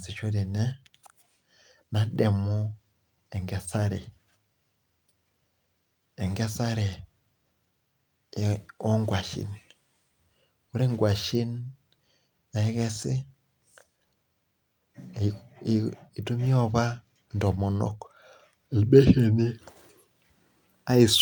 aasisho tene nademu enkesare enkesare eo onkuashen ore inkuashen nekesi ei itumia opa intomonok imbesheni aisuak